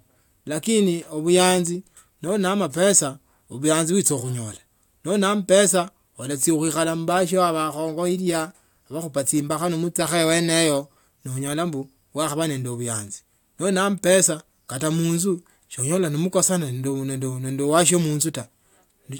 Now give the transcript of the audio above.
lakini obuyanzi noli na amapesa obuyanzi wicha khunyola noli na ambesa whicha khuikala mbasi abakho ilyano mukhupa chimbkha mamuchekha ewene yo namunyola mbu mwakhaba nende buyanzi noli nende ambesa kata munzu noyola namukosane nende wasio munzu tawe